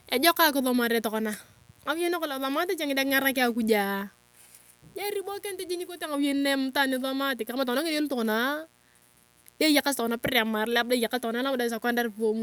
ejok akisomare tokona ngauyei nakolong esomate cha ngide kingarak akuj nyeribokinit nikote ngauyei nae mam itaan isomate kama tokona ngidoe lutokonaa lua eyakasi tokona primary labda eyakasi tonona labda secondary form